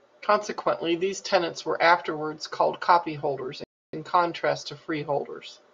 Consequently, these tenants were afterwards called copyholders, in contrast to freeholders.